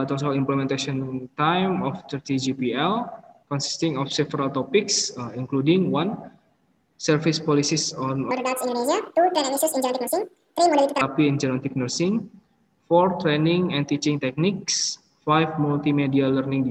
total implementation time of 30 GPL, consisting of several topics, uh, including one, service policies on older adults in Indonesia, two, trend and issues in genetic nursing, three, modality therapy in genetic nursing, four, training and teaching techniques, five multimedia learning